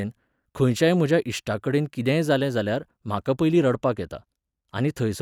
खंयच्याय म्हज्या इश्टाकडेन किदेंय जालें जाल्यार, म्हाका पयलीं रडपाक येता. आनी थंयसर